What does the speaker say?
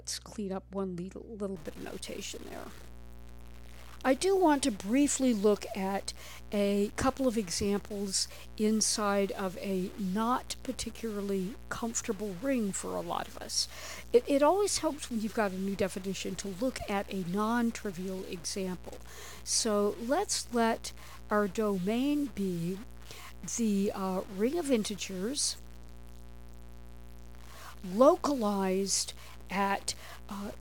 let's clean up one little bit of notation there. I do want to briefly look at a couple of examples inside of a not particularly comfortable ring for a lot of us. It, it always helps when you've got a new definition to look at a non trivial example. So let's let our domain be the uh, ring of integers localized at, uh,